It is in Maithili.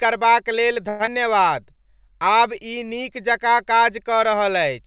करबाक लेल धन्यवाद। आब ई नीक जकाँ काज कऽ रहल अछि।